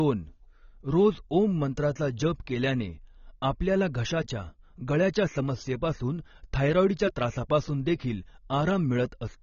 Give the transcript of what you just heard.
दोन रोज ऊँ मंत्राचा जप केल्याने आपल्याला घशाच्या गळ्याच्या समस्येपासून थायरॉईडच्या त्रासापासून देखील आराम मिळत असतो.